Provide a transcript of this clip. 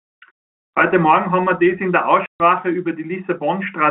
Heute Morgen haben wir dies in der Aussprache über die Lissabon-Strategie